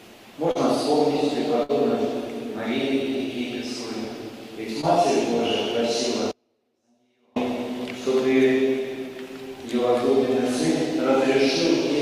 Можно вспомнить преподобную Марию Египетскую. Ведь Матерь Божия просила чтобы ее возлюбленный сын разрешил ей